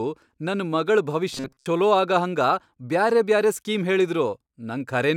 ನನ್ ಮಗಳ್ ಭವಿಷ್ಯಕ್ ಛೋಲೋ ಆಗಹಂಗ ಬ್ಯಾರೆಬ್ಯಾರೆ ಸ್ಕೀಮ್ ಹೇಳಿದ್ರು, ನಂಗ್ ಖರೇನೇ